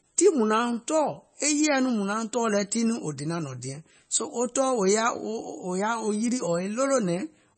tiŋ mùŋ nauŋ tɔɔ̀, e yèɛ nɔŋ mùŋ nauŋ tɔɔ̀ lɛ̀ tiŋ wò donàŋ nɔ̀ŋ diɛŋ, soo wo tɔɔ wò yaà wo yilì ɔ̀ɔ̀ e ɗolònɛ̀ŋ